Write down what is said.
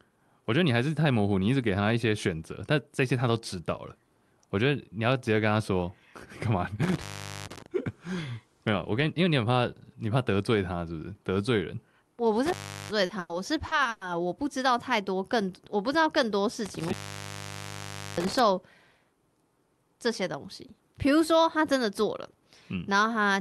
我觉得你还是太模糊，你一直给他一些选择，但这些他都知道了。我觉得你要直接跟他说 干嘛？没有？我跟因为你很怕，你怕得罪他是不是？得罪人。我不是罪他，我是怕我不知道太多更我不知道更多事受这些东西。比如说他真的做了，然后他